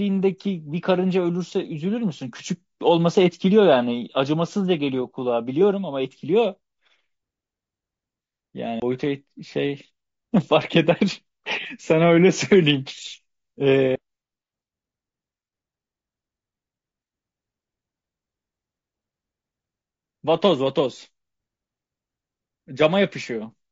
çiftliğindeki bir karınca ölürse üzülür müsün? Küçük olması etkiliyor yani acımasız da geliyor kulağa biliyorum ama etkiliyor. Yani boyutu et- şey fark eder sana öyle söyleyeyim. Ee, vatoz vatoz cama yapışıyor.